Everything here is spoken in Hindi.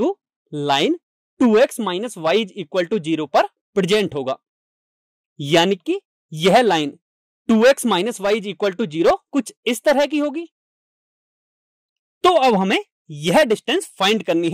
to line two x minus y is equal to zero पर प्रेजेंट होगा यानी कि यह line two x minus y is equal to zero कुछ इस तरह की होगी तो अब हमें यह डिस्टेंस फाइंड करनी